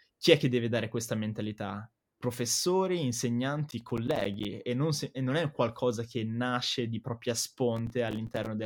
chi è che deve dare questa mentalità? professori, insegnanti, colleghi e non, se- e non, è qualcosa che nasce di propria sponte all'interno della